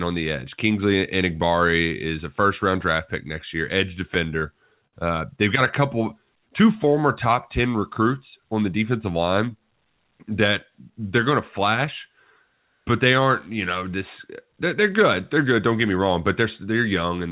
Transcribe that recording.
on the edge. Kingsley Enagbare is a first round draft pick next year, edge defender. Uh, they've got a couple, two former top ten recruits on the defensive line that they're going to flash, but they aren't. You know, this they're, they're good. They're good. Don't get me wrong, but they're they're young and